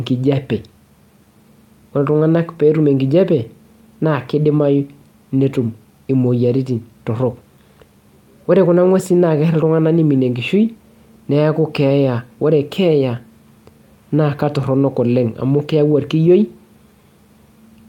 enkijape oltung'anak peetum enkijape naa kidimai netum imoyiaritin torrok ore kuna ng'uesin naa kerr iltung'ana niminie enkishui neeku keeya ore keeya naa katorronok oleng amu keyau